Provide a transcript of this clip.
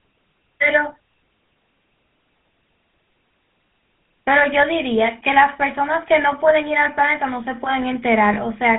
pero Pero yo diría que las personas que no pueden ir al planeta no se pueden enterar. O sea,